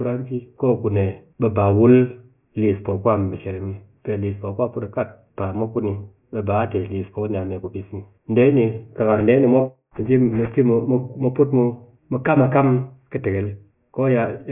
turanci, ko a ku ne ɓe ba wul kwa liis poo ku a mɨ mushere muw, pe liis poo ku a put a kat paa mop ku ni ba a tɨ a liis poo ku a mee ku bis muw, dee ni, kakar dee ni mop, mu put mu kam a kam kɨ tekel, ko ya